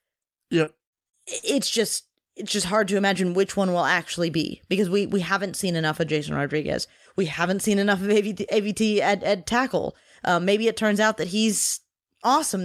Yep. It's just it's just hard to imagine which one will actually be because we we haven't seen enough of Jason Rodriguez. We haven't seen enough of AVT, AVT at, at tackle. Uh, maybe it turns out that he's awesome